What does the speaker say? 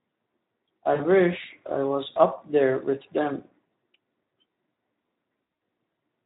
I wish I was up there with them.